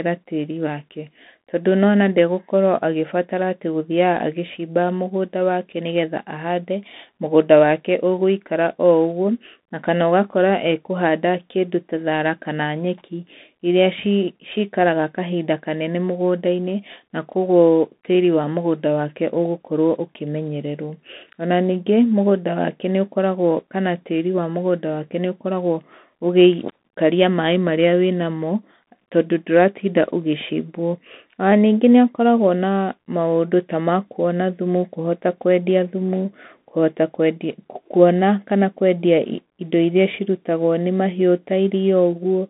tĩri wake tondũ nĩ wona ndagũkorwo agĩbatara atĩ gũthiaga agĩciba mũgũnda wake nĩgetha ahande, mũgũnda wake ũgũikara oũguo kana ũgakora ekũhanda kĩndũ ta thara kana nyeki iria cikaraga kahinda kanene mũgũnda-inĩ na kwoguo tĩri wa mũgũnda wake ũgũkorwo ũkĩmenyererwo. Ona ningĩ mũgũnda wake nĩ ũkoragwo kana tĩri wa mũgũnda wake nĩ ũkoragwo ũgĩikaria maĩ marĩa wĩnamo tondũ ndũratinda ũgĩcimbwo. Ona ningĩ no akoragwo na maũndũ ta mau makũona thumu, kũhota kwendia thumu, kuhota kũona kana kwendia indo iria cirutagwo nĩ mahiũ ta iriia ũgũo